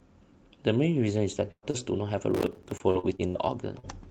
the main reason is that doctors do not have a route to follow within the organ